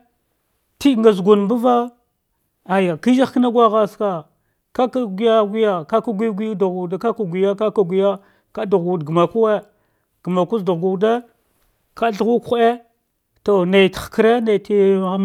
ti nga zu gum mbaka, aya kinaz vana ghaha ska, kaka guye guya kaka guya dughaga wude gamakwe, gamaka dughe ga wude ka dhuka hade na ite harkare na ite